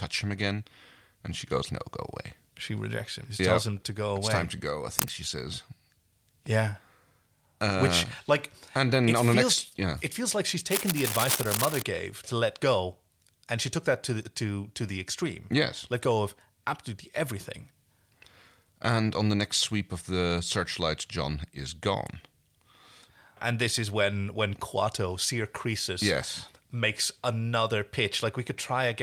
touch him again, and she goes, "No, go away." She rejects him. She tells him to go away. It's time to go. I think she says. Yeah. Uh, Which like and then on feels, the next yeah it feels like she's taken the advice that her mother gave to let go and she took that to the, to to the extreme. Yes, let go of absolutely everything. And on the next sweep of the searchlight, John is gone. And this is when when Quato, Seer Croesus, yes. makes another pitch. Like we could try again,